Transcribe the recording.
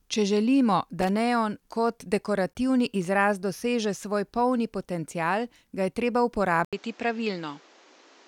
Če želimo, da neon kot dekorativni izraz doseže svoj polni potencial, ga je treba uporabiti pravilno.